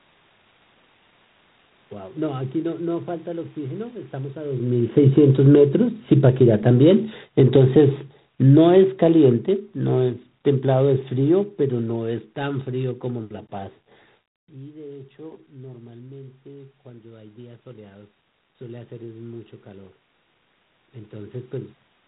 Wow. No, aquí no, no falta el oxígeno, estamos a 2.600 metros, Zipaquirá también, entonces no es caliente, no es templado, es frío, pero no es tan frío como La Paz. Y de hecho, normalmente cuando hay días soleados suele hacer es mucho calor. Entonces, pues